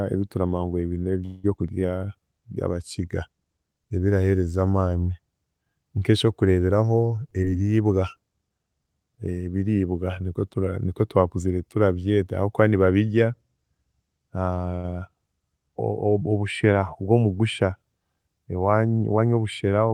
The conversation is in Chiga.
ebitaramanya ngu ebi n’ebyokudya by'Abakiga ebiraheereza amaani nk’eky'okureeberaho ebiiriibwa ebiriibwa nikwera twakuzire turabyeta ahokuba nibabidya, o- o- obushera bw’omugusha wa- wanywa obushera